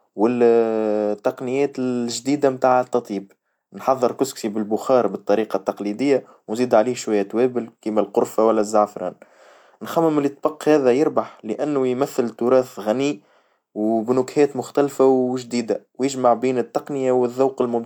وال التقنيات الجديدة متاع التطييب، نحضر كسكسي بالبخار بالطريقة التقليدية وزيد عليه شوية توابل كيما القرفة والا الزعفران نخمم الأطباق هذا يربح لانه يمثل تراث غني وبنكهات مختلفة وجديدة ويجمع بين التقنية والذوق الممتاز